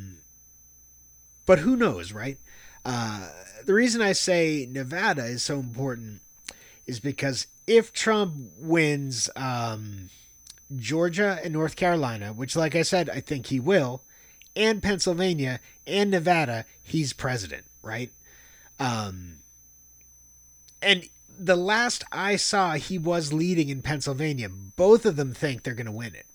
but who knows, right? Uh, the reason I say Nevada is so important is because if Trump wins um, Georgia and North Carolina, which, like I said, I think he will, and Pennsylvania and Nevada, he's president, right? Um, and the last I saw, he was leading in Pennsylvania. Both of them think they're going to win it,